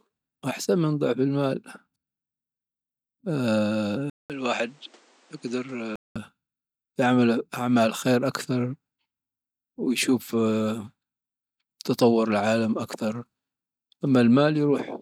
أحسن من ضعف المال. آه الواحد يقدر أعمال خير أكثر ويشوف تطور العالم، أما المال يروح.